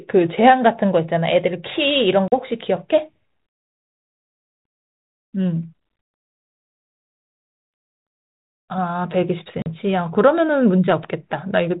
그 제한 같은 거 있잖아. 애들 키 이런 혹시 기억해? 음. 아, 120cm. 야, 그러면은 문제 없겠다. 나 이거